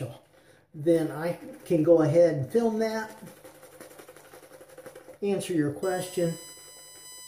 then I can go ahead and film that answer your question.